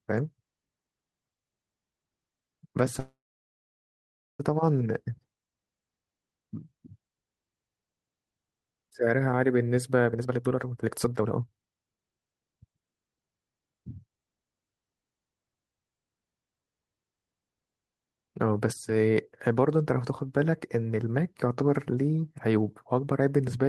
فاهم بس طبعا سعرها عالي بالنسبه بالنسبه للدولار والاقتصاد الدوله اه اه بس برضو انت لو تاخد بالك ان الماك يعتبر ليه عيوب واكبر عيب بالنسبه